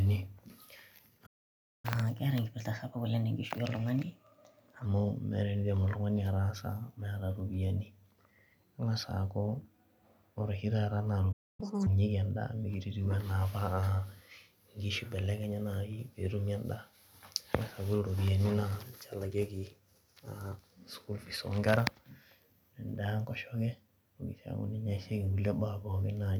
na keeta enkipirta sapuk tenkishui oltungani amu meeta eneidim oltungani ataasa meeta ropiyani ingasa aaku ore oshi taata na ropiyani inyangunyieki endaa mekute etiu anaa apa inkishu ibelekenyi anaake petumoki endaa kengasa aaku ore ropiyani na ninche elakieki mpisai o kera, endaa enkosheke ntokitin nayieu oltungani